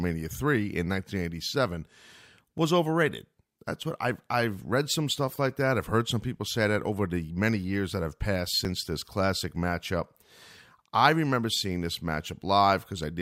WrestleMania 3 in 1987 was overrated. That's what I've, I've read some stuff like that. I've heard some people say that over the many years that have passed since this classic matchup I remember seeing this matchup live because I